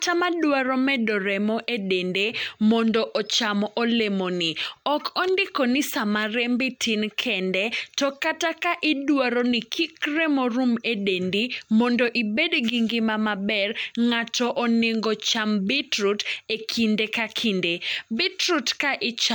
ma dwaro medo remo e dende mondo ocham olemo no. Ok ondiko ni sama rembi tin kende, to kata ka idwaro ni kik remo rum e dendi, mondo ibed gi ngima maber, ng'ato onego ocham beet root e kinde ka kinde. Beet root ka